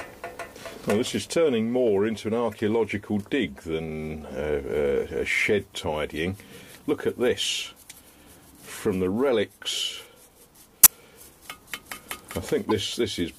Well, this is turning more into an archaeological dig than uh, uh, a shed tidying. Look at this. From the relics I think this this is